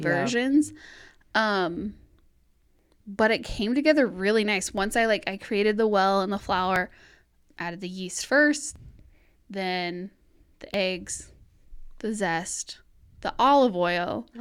versions. Yeah. Um, but it came together really nice. Once I like, I created the well and the flour, added the yeast first, then the eggs, the zest, the olive oil,